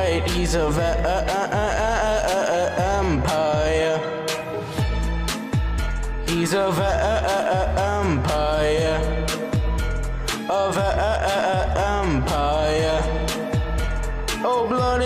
bite. He's a vampire. Uh, uh, uh, of a, a, a, a empire Of a, a, a, a empire Oh, blood